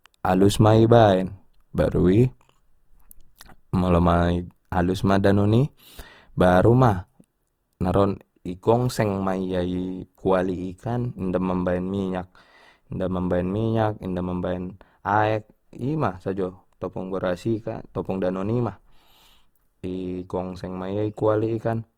alus ma i baen baru i molo ma i alus ma danon i baru ma naron i gongseng ma ia ikuali i kan inda mambaen minyak inda mambaen minyak inda mambaen aek ima sajo topung boras i kan topung danon ima i gongseng ma ia i kuali i kan